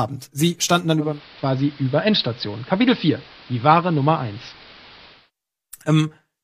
Abend. Sie standen dann über, quasi über Endstationen. Kapitel 4, die wahre Nummer 1. Ähm,